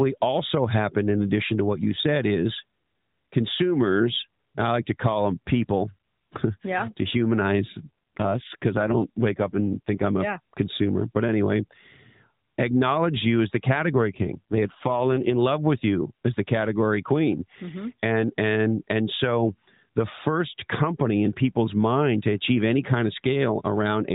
also happened, in addition to what you said, is consumers, I like to call them people, yeah. to humanize us, because I don't wake up and think I'm a yeah. consumer. But anyway, acknowledge you as the category king. They had fallen in love with you as the category queen. Mm-hmm. And and and so the first company in people's mind to achieve any kind of scale around